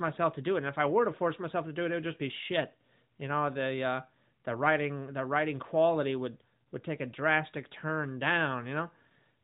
myself to do it. And if I were to force myself to do it, it would just be shit. You know, the uh, the writing the writing quality would would take a drastic turn down. You know,